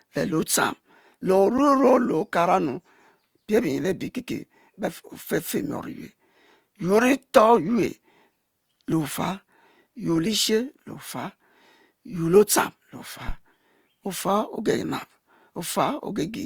le lo ocluam, le oluelue ohu okava nnu, pie binyin abe fefe mion eyue, yuor le itoh eyue le o’fe, o’fa oge-nab, o’fa ogeje